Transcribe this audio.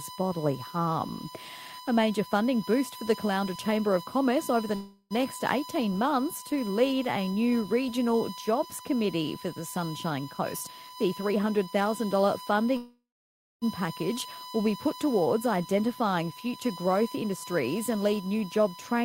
bodily harm. A major funding boost for the Caloundra Chamber of Commerce over the next 18 months to lead a new regional jobs committee for the Sunshine Coast. The $300,000 funding package will be put towards identifying future growth industries and lead new job training